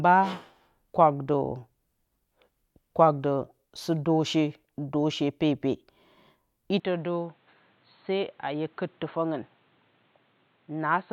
mba kwak dǝ kwak dǝ sɨ dǝrshe dǝrshe pepe itǝ dǝ se na hyelkut tɨfǝngɨn sǝ